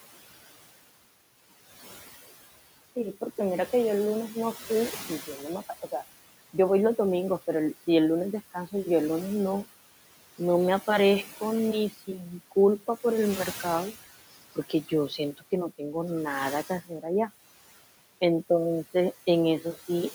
Sí, porque mira que yo el lunes no fui y yo no me, apa- o sea, yo voy los domingos, pero el- si el lunes descanso, yo el lunes no, no me aparezco ni sin culpa por el mercado. porque yo siento que no tengo nada que hacer allá. Entonces, en eso sí,